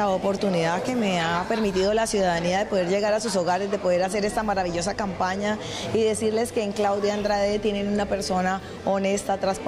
la oportunidad que me ha permitido la ciudadanía de poder llegar a sus hogares, de poder hacer esta maravillosa campaña y decirles que en Claudia Andrade tienen una persona honesta,